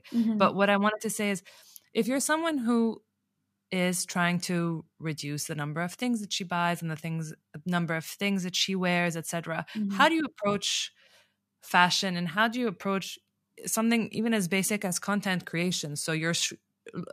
Mm-hmm. But what I wanted to say is if you're someone who is trying to reduce the number of things that she buys and the things number of things that she wears etc mm-hmm. how do you approach fashion and how do you approach something even as basic as content creation so you're sh-